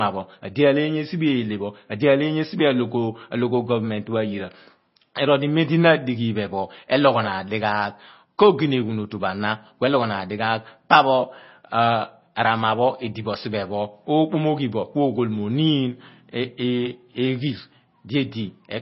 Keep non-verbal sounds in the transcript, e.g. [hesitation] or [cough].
emapho di aleeye sighe eelhe pho, adi aleeye epe a local government pho ayira erọ madimem lo na adighi lipho elogho naan dighaagh, koghina eghun otu pho ana, naloghonaan dighaagh pa aramapho edibo sighepho okpoomoghi bo ku mo ghool bo mo oniin [hesitation] eghiir di edi